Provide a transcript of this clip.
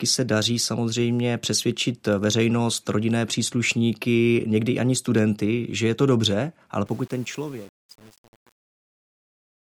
se daří samozřejmě přesvědčit veřejnost, rodinné příslušníky, někdy ani studenty, že je to dobře, ale pokud ten člověk si myslí, že to je dobře, pokud je motivovaný, tak